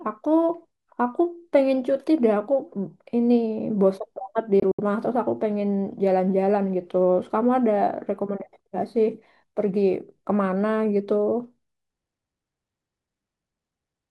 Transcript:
aku aku pengen cuti deh. Aku mm, ini bosan banget di rumah. Terus aku pengen jalan-jalan gitu. Terus kamu ada rekomendasi nggak sih pergi kemana gitu?